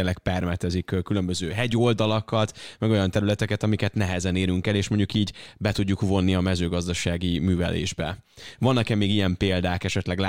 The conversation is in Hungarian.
tényleg permetezik különböző hegyoldalakat, meg olyan területeket, amiket nehezen érünk el, és mondjuk így be tudjuk vonni a mezőgazdasági művelésbe. Vannak-e még ilyen példák, esetleg